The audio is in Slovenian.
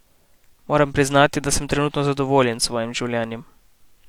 Moram priznati, da sem trenutno zadovoljen s svojim življenjem.